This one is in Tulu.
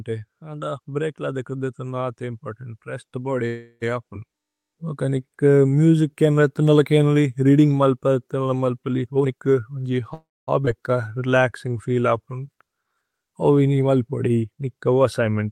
ഓന്ദ ബ്രേക്ല ധേകുധേഥു। ന അഥ ഇമ്പോര്തന്തേ രേസ്തു ബോദേ അപ്പു ഓക നികു। മുജിക് കേനു വേഥുന്ദല കേനു ലി രേഅദിന്ഗ്। മല്പര വേഥുന്ദല മല്പലി ഓ നികു വന്ജി। ഹോബി ധലക്ക രേലക്സിന്ഗ് ഫീല് അപ്പു ഓ വിനി। മല്പോദി നികു ഓ അസ്സിഗ്ന്മേന്തി